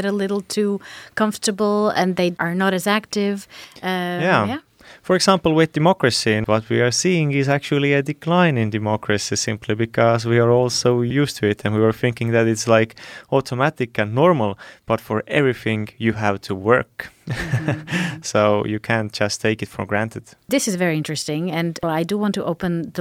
a little too comfortable and they are not as active? Uh, yeah. yeah. For example, with democracy, what we are seeing is actually a decline in democracy simply because we are all so used to it and we were thinking that it's like automatic and normal, but for everything you have to work. so you can't just take it for granted. This is very interesting. And I do want to open the